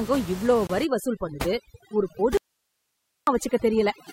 இவ்ளோ வரி வசூல் பண்ணுது, ஒரு பொது வெச்சிக்கத் தெரியல.